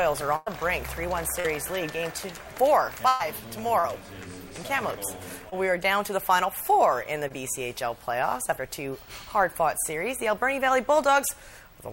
are on the brink. 3-1 series lead, game two, four, five tomorrow in Kamloops. Well, we are down to the final four in the BCHL playoffs after two hard-fought series. The Alberni Valley Bulldogs the